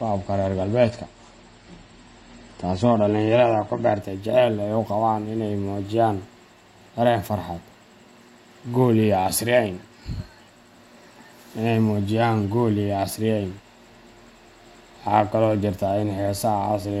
qaabka reer galbeedka, taasoo dhalinyarada ku beertay jaceyl ay u qabaan in ay muujiyaan dareen farxad, guul, iyo casriyeyn. Waxaa kaloo jirta in heesaha casriga